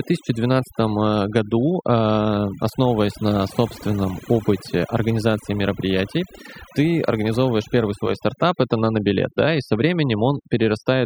2012 э, году, э, основываясь на собственном опыте организации мероприятий, ты организовываешь первый свой стартап, это нанобилет, да, и со временем он перерастает